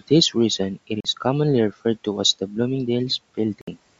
this reason, it is commonly referred to as the "Bloomingdale's Building".